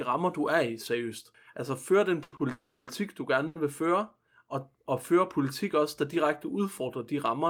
rammer, du er i, seriøst. Altså før den politik, du gerne vil føre, og, og føre politik også, der direkte udfordrer de rammer,